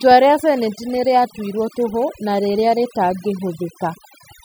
Itua rĩa Seneti nĩ rĩatuirwo toho na rĩrĩa rĩtangĩhũthika.